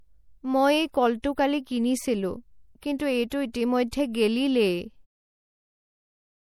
মই এই কলটো কালি কিনিছিলোঁ কিন্তু এইটো ইতিমধ্যে গেলিলেই।